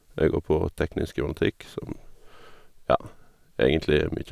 Jeg går på teknisk kybernetikk, som, ja, egentlig er mye